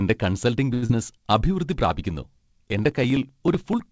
എന്റെ consulting business അഭിവൃദ്ധി പ്രാപിക്കുന്നു, എന്റെ കൈയിൽ ഒരു ഫുൾ ക്ലയന്റ്